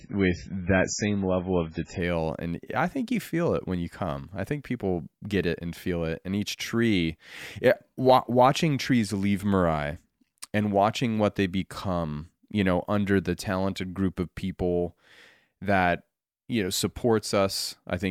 with that same level of detail. And I think you feel it when you come. I think people get it and feel it. And each tree, it, wa- watching trees leave Mirai and watching what they become, you know, under the talented group of people that you know supports us i think